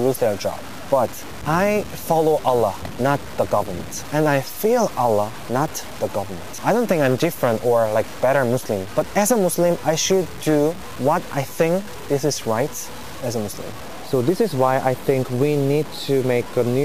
lose their job. But I follow Allah, not the government. And I feel Allah, not the government. I don't think I'm different or like better Muslim. But as a Muslim, I should do what I think this is right as a Muslim. So this is why I think we need to make a new